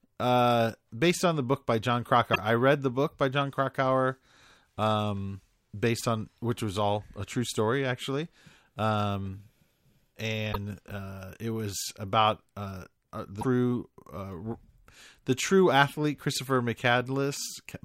uh, based on the book by Jon Krakauer, I read the book by Jon Krakauer, um, based on which was all a true story, actually. Um, and uh, it was about uh, uh, the true uh, the true athlete Christopher McCandless